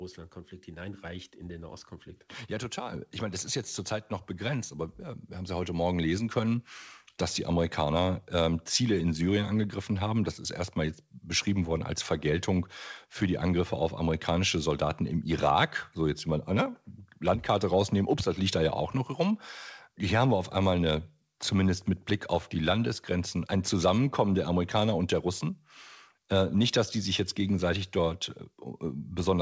Ukraine-Russland-Konflikt hineinreicht in den Nahostkonflikt. Ja, total. Ich meine, das ist jetzt zurzeit noch begrenzt, aber wir haben es ja heute Morgen lesen können dass die Amerikaner ähm, Ziele in Syrien angegriffen haben. Das ist erstmal jetzt beschrieben worden als Vergeltung für die Angriffe auf amerikanische Soldaten im Irak. So jetzt jemand eine Landkarte rausnehmen. Ups, das liegt da ja auch noch rum. Hier haben wir auf einmal eine, zumindest mit Blick auf die Landesgrenzen, ein Zusammenkommen der Amerikaner und der Russen. Äh, nicht, dass die sich jetzt gegenseitig dort äh, besonders